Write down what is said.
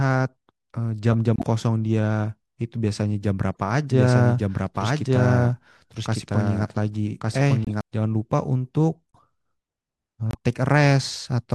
lihat eh, jam-jam kosong dia itu biasanya jam berapa aja. Terus kita kasih pengingat lagi, eh jangan lupa untuk eh, take a rest atau